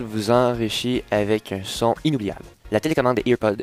vous enrichissent avec un son inoubliable. La télécommande des EarPods